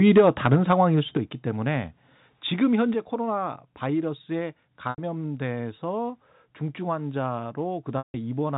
오히려 다른 상황일 수도 있기 때문에 지금 현재 코로나 바이러스에 감염돼서 중증 환자로 그다음에